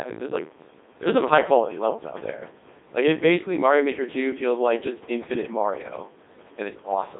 and it's like there's some high quality levels out there. Like it basically Mario Maker Two feels like just infinite Mario, and it's awesome.